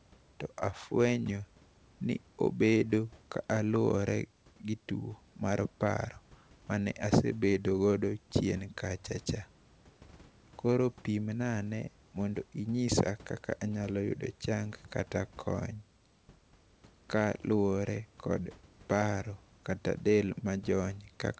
to afwenyo ni obedo ka luwore gi two mar paro mane asebedo godo chien kachacha. Koro pimna ane mondo inyisa kaka anyalo yudo chang kata kony, kaluwore kod paro, kata del majony kaka